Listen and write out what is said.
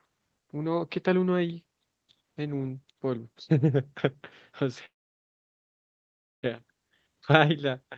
uno, ¿qué tal uno ahí? en un polvo. O sea, baila.